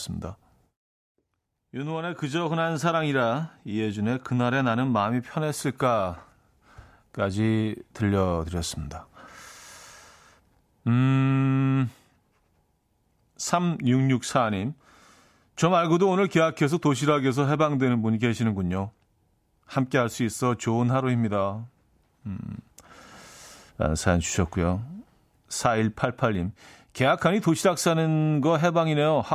주셨습니다. 윤원의 그저 흔한 사랑이라 이혜준의 그날의 나는 마음이 편했을까까지 들려드렸습니다. 음, 3664님. 저 말고도 오늘 계약해서 도시락에서 해방되는 분이 계시는군요. 함께 할 수 있어 좋은 하루입니다. 음, 아, 사연 주셨고요. 4188님, 계약하니 도시락 싸는 거 해방이네요.